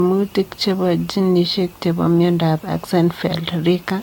tiemutik chepoo ginisiek chepo miondoop Axenfeld Rieker?